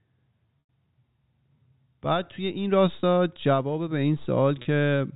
بعد توی این راستا جواب به این سوال که